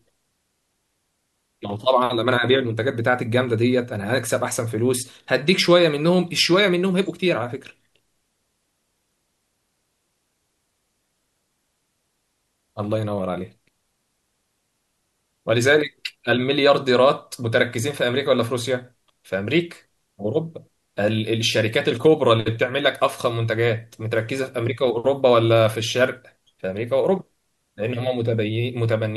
لو طبعا لما انا هبيع المنتجات بتاعتي الجامده ديت انا هكسب احسن فلوس هديك شويه منهم الشويه منهم هيبقوا كتير على فكره الله ينور عليك ولذلك المليارديرات متركزين في امريكا ولا في روسيا؟ في امريكا واوروبا ال- الشركات الكبرى اللي بتعمل لك افخم منتجات متركزه في امريكا واوروبا ولا في الشرق؟ في امريكا واوروبا لان هم متبي- متبنيين